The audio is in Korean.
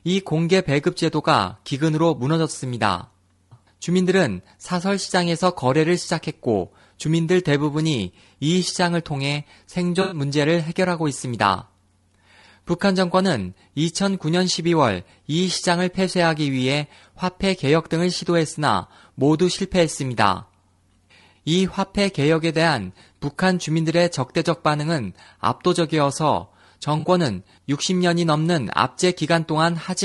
이 공개 배급 제도가 기근으로 무너졌습니다. 주민들은 사설 시장에서 거래를 시작했고 주민들 대부분이 이 시장을 통해 생존 문제를 해결하고 있습니다. 북한 정권은 2009년 12월 이 시장을 폐쇄하기 위해 화폐 개혁 등을 시도했으나 모두 실패했습니다. 이 화폐 개혁에 대한 북한 주민들의 적대적 반응은 압도적이어서 정권은 60년이 넘는 압제 기간 동안 하지